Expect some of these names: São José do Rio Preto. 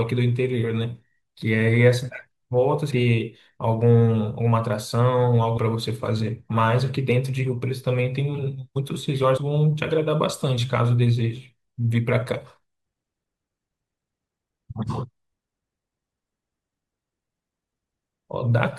aqui do interior, né? Que é as voltas ter algum, alguma atração, algo para você fazer. Mas aqui dentro de Rio Preto também tem muitos resorts que vão te agradar bastante, caso deseje vir para cá. Ó, da